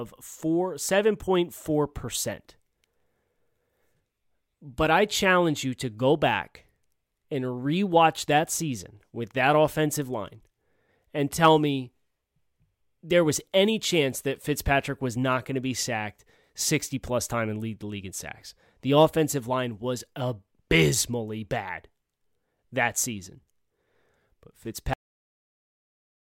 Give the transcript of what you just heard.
of four, 7.4%. But I challenge you to go back and rewatch that season with that offensive line and tell me there was any chance that Fitzpatrick was not going to be sacked 60 plus time and lead the league in sacks. The offensive line was abysmally bad that season. But Fitzpatrick, experience